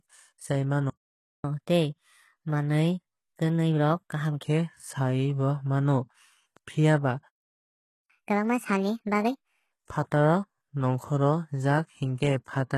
chaui mano tei manwui khwnwui rok kaham khe suyui bo mano. Phiaba kwbangma sal ni bagwui fataro nongkhor jak hinkhe fatar